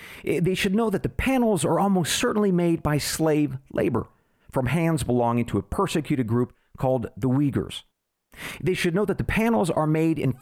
Eh, they should know that the panels are almost certainly made by slave labor from hands belonging to a persecuted group called the Uyghurs. They should know that the panels are made in